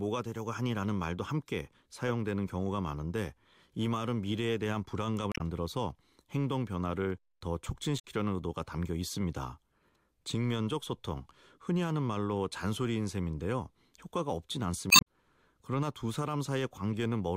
뭐가 되려고 하니라는 말도 함께 사용되는 경우가 많은데 이 말은 미래에 대한 불안감을 만들어서 행동 변화를 더 촉진시키려는 의도가 담겨 있습니다. 직면적 소통, 흔히 하는 말로 잔소리인 셈인데요. 효과가 없진 않습니다. 그러나 두 사람 사이의 관계는